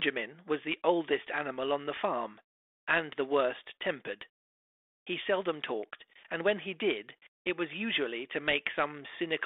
Benjamin was the oldest animal on the farm, and the worst tempered. He seldom talked, and when he did, it was usually to make some cynical